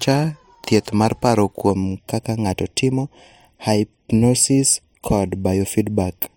thieth mar paro kuom kaka ng'ato timo, hypnosis, kod biofeedback.